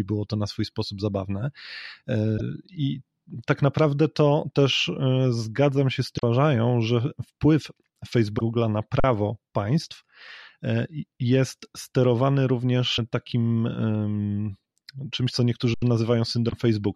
było to na swój sposób zabawne. E, I tak naprawdę to też e, zgadzam się z uważają, że wpływ Facebooka Google'a na prawo państw e, jest sterowany również takim czymś, co niektórzy nazywają syndromem Facebooka.